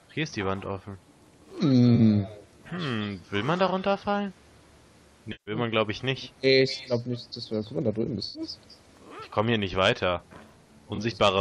Hier ist die Wand offen. Hm. Hm, will man da runterfallen? Ne, man glaube ich nicht. ich glaube nicht, dass wir Guck mal, da drüben ist was? Ich komme hier nicht weiter. Unsichtbare